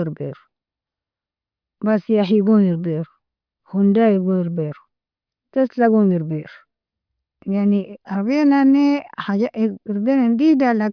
irbiro, busseyahi gon irbiro, hyundai gon irbiro, tesla gon irbiro, yani arbianane haja irbien digda lakin